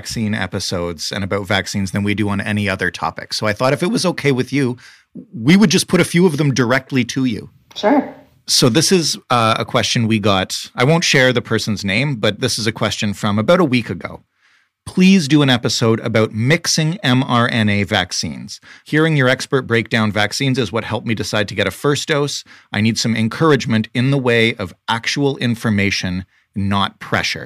vaccine episodes and about vaccines than we do on any other topic. So I thought if it was okay with you, we would just put a few of them directly to you. Sure. So this is uh, a question we got. I won't share the person's name, but this is a question from about a week ago. Please do an episode about mixing mRNA vaccines. Hearing your expert breakdown vaccines is what helped me decide to get a first dose. I need some encouragement in the way of actual information not pressure